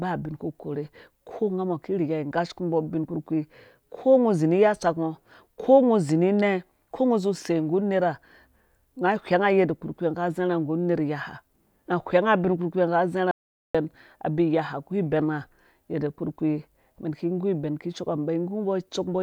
ba ubin ku ukure kɔɔ ungamɔ kiriga ingashku umbɔ ubin kpurkpi ko ungo uzi ni ya utsakngo ko ungo uzi ni inɛ ko ungo uzi usei nggu unera unga ihwɛnga yende kpurkpi unga ka izarha nggu uner iya ha unga ahwɛnga ubin kpurkpi unga ki izarha abiiya ha agu ibɛn unga yede kurki umɛn ki ingũ ibɛn kishookamɛn inba igu umbo itsok umbɔ